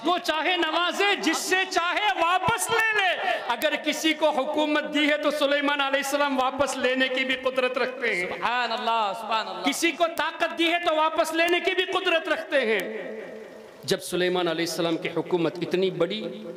चाहे नवाजे जिससे चाहे वापस ले ले अगर किसी को हुकूमत दी है तो सुलेमान सलेमान वापस लेने की भी कुदरत रखते हैं किसी को ताकत दी है तो वापस लेने की भी कुदरत रखते हैं जब सुलेमान आसमाम की हुकूमत इतनी बड़ी